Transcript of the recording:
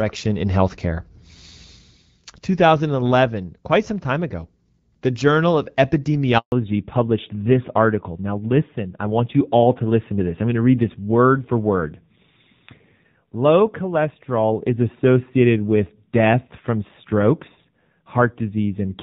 correction in healthcare 2011, quite some time ago. The Journal of Epidemiology published this article. Now, listen, I want you all to listen to this. I'm going to read this word for word. Low cholesterol is associated with death from strokes, heart disease, and